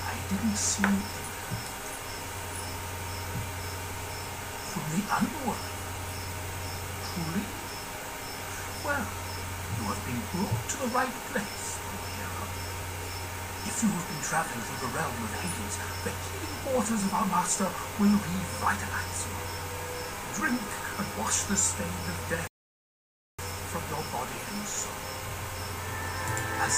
I didn't see you from the underworld. Truly? Well, you have been brought to the right place you have been traveling through the realm of Hades, the healing waters of our master will revitalize you. Drink and wash the stain of death from your body and soul.